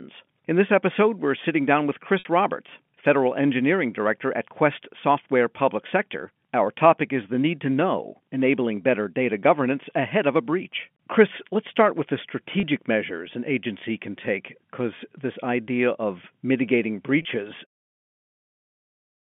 In this episode, we're sitting down with Chris Roberts, Federal Engineering Director at Quest Software Public Sector, our topic is the need to know, enabling better data governance ahead of a breach. Chris, let's start with the strategic measures an agency can take because this idea of mitigating breaches has a governance aspect